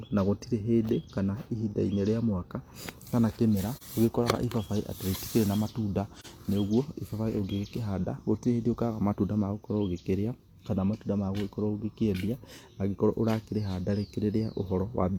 na gũtirĩ hĩndĩ kana ihinda-inĩ rĩa mwaka kana kĩmera gwĩkoraga ibabaĩ atĩ rĩtikĩrĩ na matunda. Nĩguo ibabaĩ ũngĩgĩkĩhanda gũtirĩ hĩndĩ ũkaga matunda magũkoro ũgĩkĩrĩa kana matunda magũkoro ũgĩkĩendia angĩkoro ũrakĩrĩhanda rĩkĩrĩ rĩa ũhoro wa